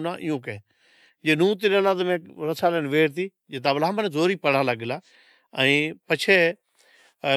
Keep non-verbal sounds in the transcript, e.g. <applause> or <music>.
ناں اہیو کہہ۔ جئی نوتے ریتا تو مین رسالین ویڑتی جتا بولا۔ <unintelligible> ائیں پچھے